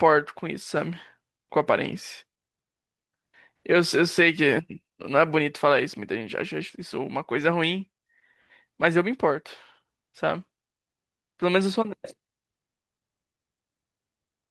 importo com isso, sabe? Com a aparência. Eu, eu sei que não é bonito falar isso, muita gente acha isso uma coisa ruim, mas eu me importo, sabe? Pelo menos eu sou. honesto.